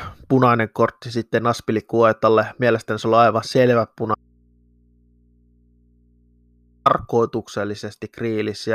punainen kortti sitten Aspili Kuetalle. Mielestäni se on aivan selvä punainen tarkoituksellisesti kriilisiä